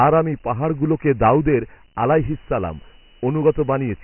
আর আমি পাহাড়গুলোকে দাঊদের আলাইহিস সালাম অনুগত বানিয়েছি